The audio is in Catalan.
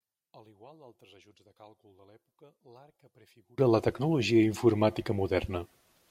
A l'igual d'altres ajuts de càlcul de l'època, l'arca prefigura la tecnologia informàtica moderna.